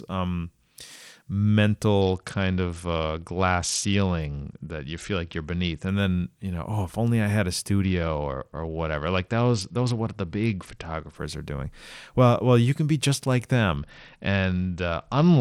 um, mental kind of uh, glass ceiling that you feel like you're beneath, and then you know, oh, if only I had a studio or or whatever. Like that was those are what the big photographers are doing. Well, well, you can be just like them, and uh, unlike